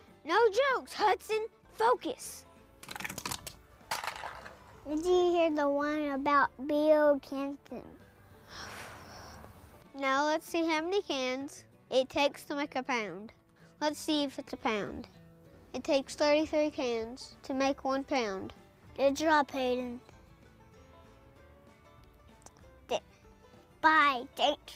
no jokes, Hudson. Focus. Did you hear the one about Bill Kenton? Now let's see how many cans it takes to make a pound. Let's see if it's a pound. It takes 33 cans to make one pound. Good job, Hayden. Bye. Thanks